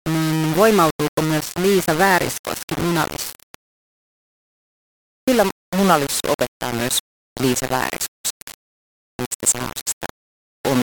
niin voimautuuko myös Liisa Vääriskoski munalissusta? Kyllä munalissu opettaa myös Liisa Vääriskoskea niistä semmoisista